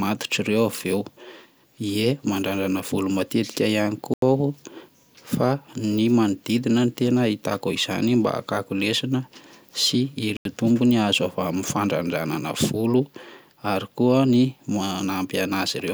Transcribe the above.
mifamatotra ireo avy eo, ie mandradrana volo matetika ihany koa aho fa ny manodidina no tena ahitako an'izany mba hakako lesona sy ireo tombony azo avy amin'ny fandradranana volo ary koa ny manampy an'azy ireo.